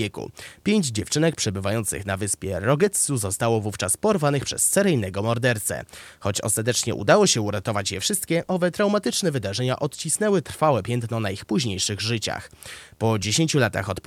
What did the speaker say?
wieku. Pięć dziewczynek przebywających na wyspie Rogetsu zostało wówczas porwanych przez seryjnego mordercę. Choć ostatecznie udało się uratować je wszystkie, owe traumatyczne wydarzenia odcisnęły trwałe piętno na ich późniejszych życiach. Po 10 latach od